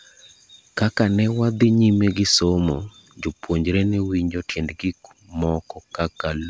Kaka newadhi nyime gisomo, jopuonjre ne winjo tiend gik moko kaka